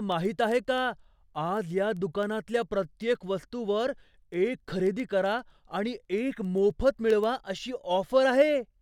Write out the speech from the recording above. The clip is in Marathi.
माहीत आहे का, आज या दुकानातल्या प्रत्येक वस्तूवर एक खरेदी करा, आणि एक मोफत मिळवा अशी ऑफर आहे?